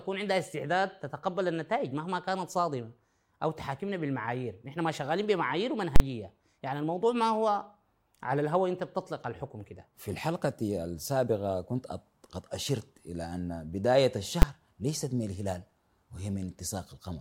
تكون عندها استعداد تتقبل النتائج مهما كانت صادمه او تحاكمنا بالمعايير نحن ما شغالين بمعايير ومنهجيه يعني الموضوع ما هو على الهوى انت بتطلق الحكم كده في الحلقه السابقه كنت قد اشرت الى ان بدايه الشهر ليست من الهلال وهي من اتساق القمر